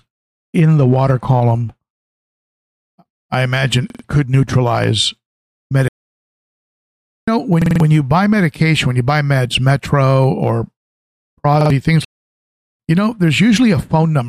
in the water column. I imagine it could neutralize medication. know, when when you buy medication, when you buy meds, Metro or Prazi, things you know, there's usually a phone